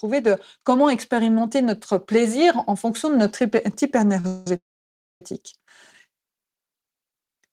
trouver de comment expérimenter notre plaisir en fonction de notre type énergétique.